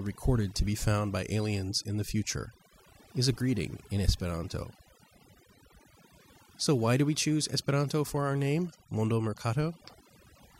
recorded to be found by aliens in the future is a greeting in Esperanto. So, why do we choose Esperanto for our name, Mondo Merkato?